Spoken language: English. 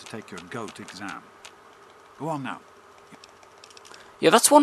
to take your GOAT exam. Go on now. Yeah, that's one